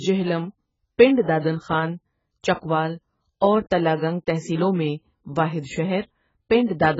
جہلم، پنڈدادن خان، چکوال اور تلہ گنگ تحصیلیوں میں واحد شہر پنڈدادن